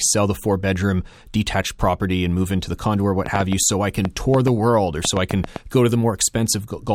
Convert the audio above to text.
sell the four bedroom detached property and move into the condo or what have you, so I can tour the world or so I can go to the more expensive golf